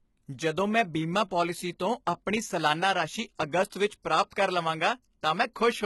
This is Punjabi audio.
ਜਦੋਂ ਮੈਂ ਬੀਮਾ ਪਾਲਿਸੀ ਤੋਂ ਆਪਣੀ ਸਾਲਾਨਾ ਰਾਸ਼ੀ ਅਗਸਤ ਵਿੱਚ ਪ੍ਰਾਪਤ ਕਰ ਲਵਾਂਗਾ ਤਾਂ ਮੈਂ ਖੁਸ਼